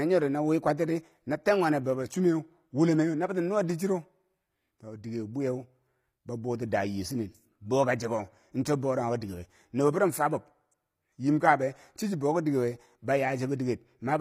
nyori no we kwaitiri na tan kwanabebo chumeu wolomeu nobatinuwadir chero to dike bwiu yeu bo bu dah yeechu ni bo kache cheko in chobora ghou kidikwe nubo buro Fabub yim kabe, chichibou ki dikiwe baya chibo diket maba